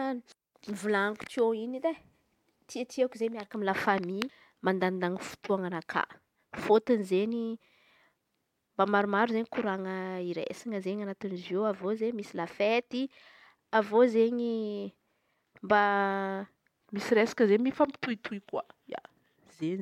volan̈̈iko teo in̈y edy e titiako izen̈y miaraka amy la famy mandanindany fôtônanakà. Fôtony izen̈y mba maromaro izen̈y koran̈a hiraisana izen̈y anatin'izy io. Avy eo izen̈y lafety avy eo izen̈y mba misy resaka zay koa mifampitohitohy koa izen̈y